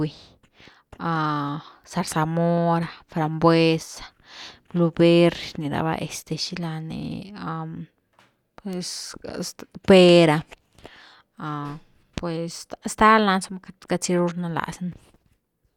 zarzamora, frambueza, blueberry rni raba, este xilani pues, pera, pues stal nani queity si ru rnalaz diani.